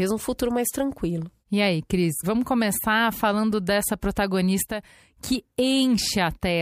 um futuro mais tranquilo. E aí, Cris, vamos começar falando dessa protagonista que enche a tela,